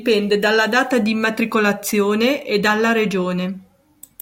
dipende dalla data di immatricolazione e dalla regione.